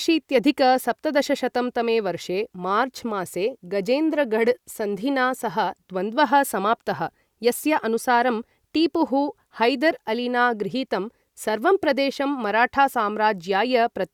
सप्ताशीत्यधिक सप्तदशशतं तमे वर्षे मार्च् मासे गजेन्द्रगढ सन्धिना सह द्वन्द्वः समाप्तः, यस्य अनुसारं टीपुः, हैदर् अलिना गृहीतं सर्वं प्रदेशं मराठा साम्राज्याय